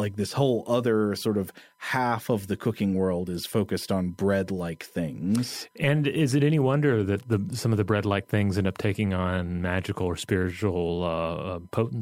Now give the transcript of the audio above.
like this whole other sort of half of the cooking world is focused on bread like things. And is it any wonder that the, some of the bread like things end up taking on magical or spiritual uh, uh